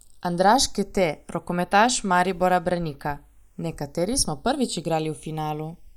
Andraž Kete, rokometaš Maribora Branika: "Nekateri smo prvič igrali v finalu.